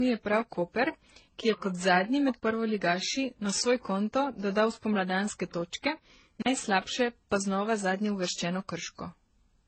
je prav Koper, ki je kot zadnji med prvoligaši na svoj konto dodal spomladanske točke, najslabše pa znova zadnjeuvrščeno Krško.